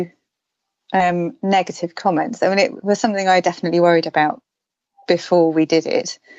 um, negative comments. I mean, it was something I definitely worried about before we did it.